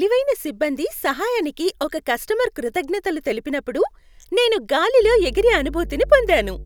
తెలివైన సిబ్బంది సహాయానికి ఒక కస్టమర్ కృతజ్ఞతలు తెలిపినప్పుడు నేను గాలిలో ఎగిరే అనుభూతిని పొందాను.